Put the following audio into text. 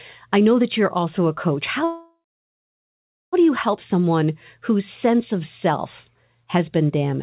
I know that you're also a coach. How do you help someone whose sense of self has been damaged?